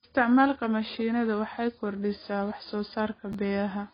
Isticmaalka mishiinada waxay kordhisaa wax soo saarka beeraha.